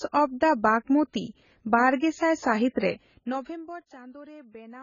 of the Bagmati ᱵᱟᱨᱜᱮᱥᱟᱭ ᱥᱟᱹᱦᱤᱛᱨᱮ November ᱪᱟᱸᱫᱚ ᱨᱮ ᱵᱮᱱᱟᱣ